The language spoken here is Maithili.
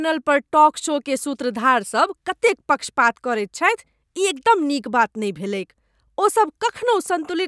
चैनल पर टॉक शो केर सूत्रधार सब कतेक पक्षपात करैत छथि, ई एकदम नीक बात नहि भेलैक। ओसब कखनहु सन्तुलित